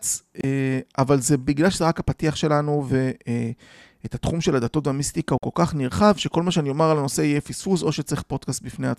אה, אבל זה בגלל שזה רק הפתיח שלנו, ואת אה, התחום של הדתות והמיסטיקה הוא כל כך נרחב, שכל מה שאני אומר על הנושא יהיה פספוס, או שצריך פודקאסט בפני